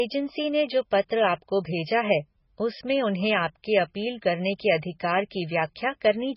agency ने जो पत्र आपको भेजा है, उसमें उन्हें आपके अपील करने के अधिकार की व्याख्या करनी